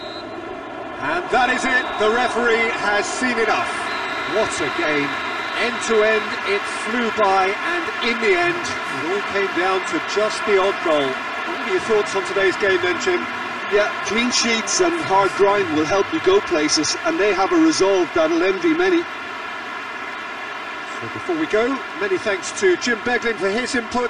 And that is it. The referee has seen enough. What a game. End to end, it flew by, and in the end, it all came down to just the odd goal. What are your thoughts on today's game then, Jim? Yeah, clean sheets and hard grind will help you go places, and they have a resolve that'll envy many. So before we go, many thanks to Jim Beglin for his input,